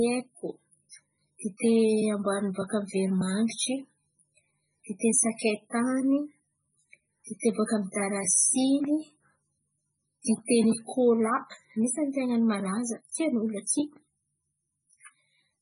haiko: dite amboariny bôkà amin'ny veromangitry, dite sakaitany, dite bôkà amin'ny darasiny, diten'ny kolà an̈isany ten̈a ny malaza, tian'olo aty,